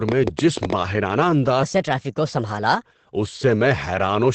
میں جس ماہرانہ انداز سے ٹریفک کو سنبھالا، اس سے میں حیران و